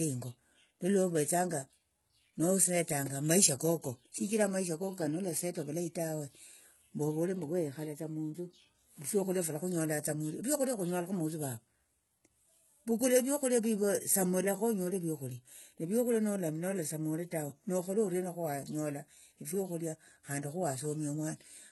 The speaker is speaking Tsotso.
ingo nulwo lwovetsanga nose nosetanga amaisha koko shichira amaisha koko kano nolaseta ovulayi tawe mbu ovole mbu wayekhalatsa munthu mbu fiokhulia filakhunyolatsa munthu viokhulia vikhunyolakho munthu vava vukula viokhulia vivio samula khonyole viokhulia viokhulia nolasamula tawe nokhole oriena khowanyola fiokhulia khandi khowasomia omwana